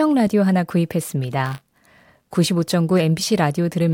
라디오 하나 구입했습니다. 95.9 MBC 라디오